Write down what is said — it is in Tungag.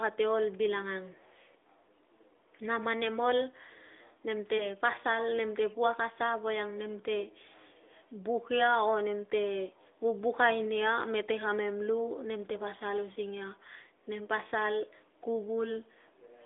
kate ol bilangang na man nem ol, nem te pasal, nem te wuak a sa voiang nemte buk ia, o nem te vubukai nia mete kamem lu. Nemte pasal using ia, nem pasal kuvul